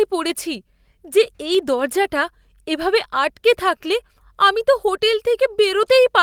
পড়েছি যে এই দরজাটা এভাবে আটকে থাকলে আমি তো হোটেল থেকে বেরোতেই